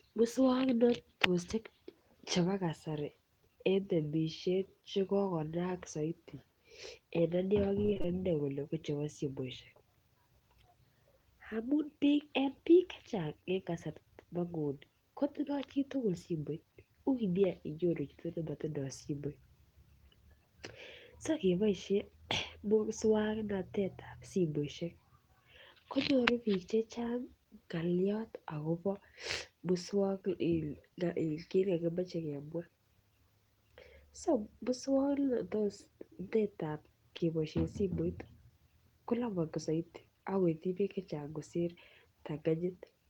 Muswongnotosiek chebo kasari en temisiet chekokonaak soiti en anee okere inei ko chebo simoisiek amun biik chechang en kasarta nebo nguni kotindoo chitugul simoit uui nia inyoru chito nemotindoo simoit so ngeboisyen muswangnatet ab simoisiek konyoru biik chechang ng'olyot akobo muswong kit nekokimoche kemwaa so muswongnotet ab keboisien simoit koloboti soiti ako ityi biik chechang kosir kiptanganyit